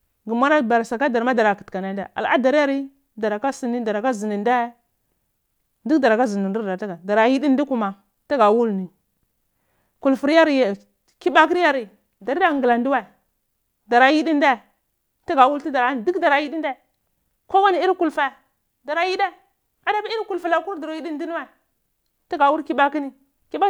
Gu mwarabara sakadarma dara naga aladaryari dardaka zundu nheh duk dara ka sundur nheh dara yidi ndukuma tug awol ni kulfur yare yar kibaku ni ndaaya nyula ndu wai dara yidai ndai duk dora yidi nɗeh kowani iyi kuhai dru yida adi apur iyi kulfu kura dang yidi ndi wai tuga da wul kibotini kibak